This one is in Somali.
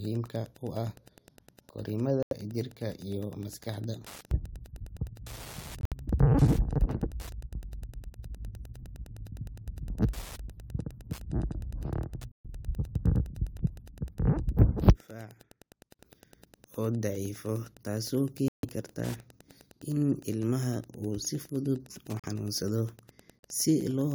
muhiimka u ah korriimada jirka iyo maskaxda. Calaamadaha lagu garto waxaa ka mid ah miisaanka oo yaraada, gaajo joogto ah, caajis, iyo habdhis difaac oo daciifa taasoo keeni karta in ilmaha uu si fudud u xanuunsado. Si loo